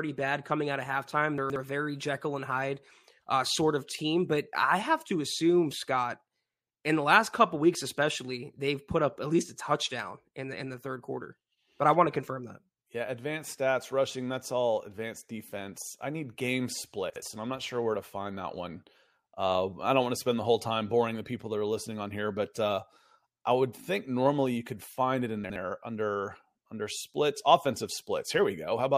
bad coming out of halftime. They're a very Jekyll and Hyde uh, sort of team, but I have to assume, Scott, in the last couple weeks, especially, they've put up at least a touchdown in the in the third quarter but I want to confirm that. Yeah, advanced stats, rushing, that's all advanced defense. I need game splits, and I'm not sure where to find that one. Uh, I don't want to spend the whole time boring the people that are listening on here, but uh, I would think normally you could find it in there under under splits, offensive splits. Here we go. How about